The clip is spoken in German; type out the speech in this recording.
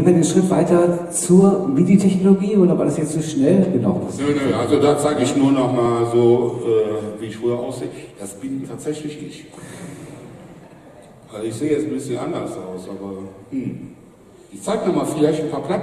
wir den Schritt weiter zur MIDI-Technologie oder war das jetzt zu schnell? Genau. Nö, nö, also da zeige ich nur noch mal so, äh, wie ich früher aussehe. Das bin tatsächlich ich. Also ich sehe jetzt ein bisschen anders aus, aber hm. Ich zeige noch mal vielleicht ein paar Platten,